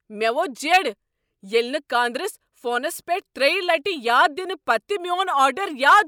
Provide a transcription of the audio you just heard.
مےٚ ووٚتھ جیڑٕ ییٚلہ نہٕ کاندرِس فونس پیٹھ تریِہ لٹِہ یاد دِنہ پتہٕ تِہ میون آرڈر یاد